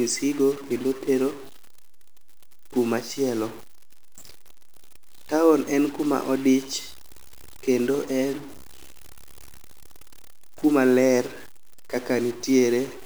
misigo kendo tero kumachielo. Taon en kuma odich kendo en kumaler kaka nitiere